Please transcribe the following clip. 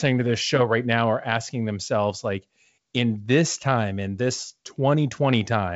to this show right now are asking themselves like in this time in this 2020 time